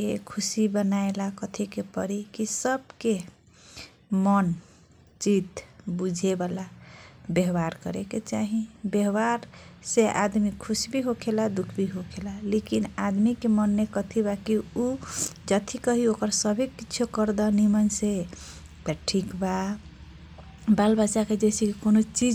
के खुसी बनाएला कथीकेपरि की सबके मनके मन चित बुझाएके बुझेबाला बेवहार करेके चाहि व्यवहारसे आदमी खुस भी होखेला दुखभी होखेला । लेकिन आदमीके मनमे कथीबा उ जथी कही ओकर सभे किछियो कर्दानीमनसे त ठीकबा आ बाल बचाके जैसेकी कौनो चिजबा